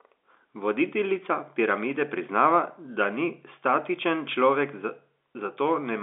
Voditeljica Piramide priznava, da ni statičen človek, zato ne